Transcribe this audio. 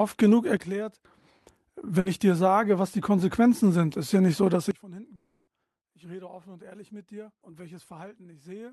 oft genug erklärt, wenn ich dir sage, was die Konsequenzen sind, ist ja nicht so, dass ich von hinten Ich rede offen und ehrlich mit dir und welches Verhalten ich sehe